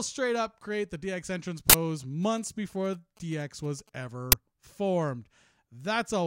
straight up create the DX entrance pose months before DX was ever formed. That's